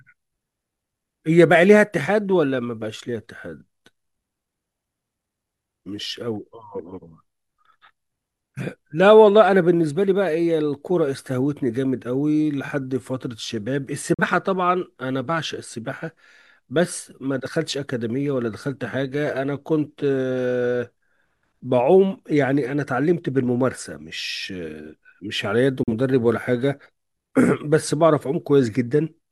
هي بقى ليها اتحاد ولا ما بقاش ليها اتحاد مش قوي اه آه. لا والله انا بالنسبه لي بقى هي الكوره استهوتني جامد قوي لحد فتره الشباب السباحه طبعا انا بعشق السباحه بس ما دخلتش اكاديميه ولا دخلت حاجه انا كنت آه، بعوم يعني انا اتعلمت بالممارسه مش آه، مش على يد مدرب ولا حاجه بس بعرف اعوم كويس جدا